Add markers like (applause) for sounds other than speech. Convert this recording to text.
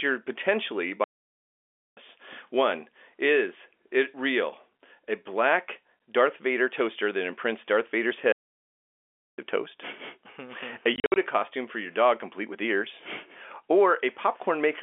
you're potentially buying Christmas? One is it real? A black Darth Vader toaster that imprints Darth Vader's head of toast, (laughs) a Yoda costume for your dog complete with ears, or a popcorn maker